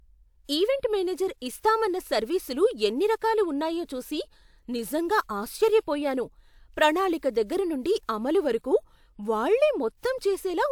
Event manager ఇస్తాం అన్న సర్వీసులు ఎన్ని రకాలు ఉన్నాయో చూసి నిజంగా ఆశ్చర్యపోయాను. ప్రణాళిక దగ్గర నుండి అమలు వరకు, వాళ్ళే మొత్తం చేసేలా